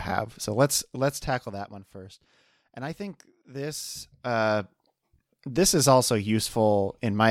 have. So let's let's tackle that one first. And I think this uh, this is also useful, in my